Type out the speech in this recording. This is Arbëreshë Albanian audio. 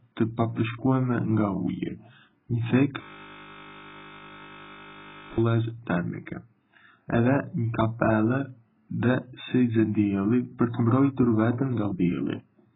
të papërshkueshme nga uji, një thikë mbulesë termike. Edhé, një kapele dhe syze dielli për të mbrojtur veten nga dielli.